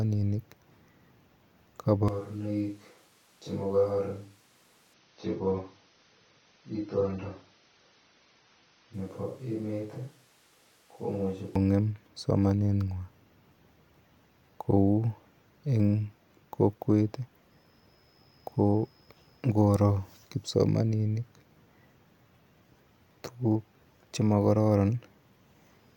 kabarunoik chemakororon, chebo itondo nebo emet, komuchi kong'em somanegwai. Kou eng kokwenyu ko ngoro kipsomaninik, tukuk chemagororon,